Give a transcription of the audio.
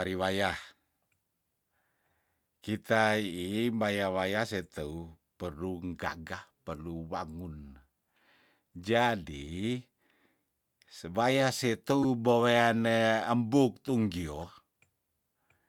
wayah kita iih mbaya waya seteu perung gagah pelu wangun jadi sewaya se teu beweane embuk tunggioh